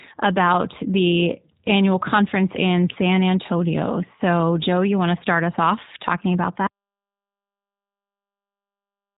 about the annual conference in San Antonio. So, Joe, you want to start us off talking about that?